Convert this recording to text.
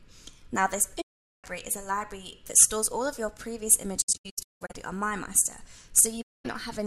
Now this library is a library that stores all of your previous images used already on MindMeister. So you not have